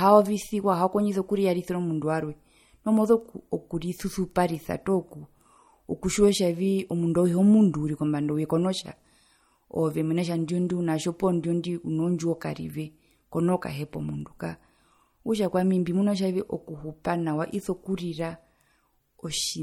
ohaovisiwa ohakondjisa okuriyarisira omundu warwe noho moso kurisusuparisa toho okutjiwa kutjavii omunduauhe omundu uriri kombanda ouye konoo tja ove mena kutja ndinondi unatja poo ndinondi uno ndjiwo karive konoo kahepa omundu kaa, okutja kwamimbimuna kutjavi okuhupa nawa iso kurira otjina